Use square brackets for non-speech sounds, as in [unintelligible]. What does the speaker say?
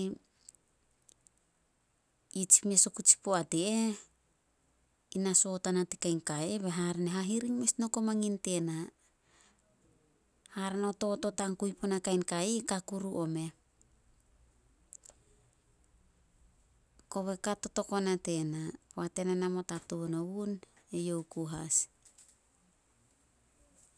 [unintelligible] tsi mes oku tsi poat i eh, ina soot ana tin kain kai eh be hare ne hahiring mes no mangin tena. Hare no totot an kui puna kain kai ih ka kuru omeh. Koba ka totok ona tena. Poat ena namot hatuan ogun, eyouh ku as.